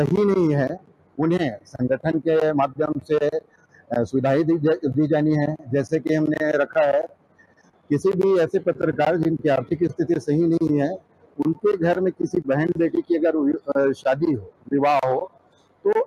सही नहीं है उन्हें संगठन के माध्यम से सुविधाएं दी, दी जानी है जैसे कि हमने रखा है किसी भी ऐसे पत्रकार जिनकी आर्थिक स्थिति सही नहीं है उनके घर में किसी बहन बेटी की अगर शादी हो विवाह हो तो